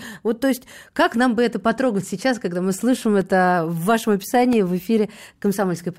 Вот, то есть, как нам бы это потрогать сейчас, когда мы слышим это в вашем описании в эфире «Комсомольской